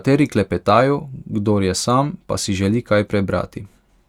Nekateri klepetajo, kdor je sam, pa si želi kaj prebrati.